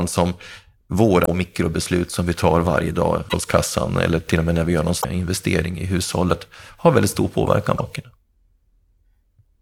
som våra mikrobeslut som vi tar varje dag hushållskassan eller till och med när vi gör någon investering i hushållet har väldigt stor påverkan sakerna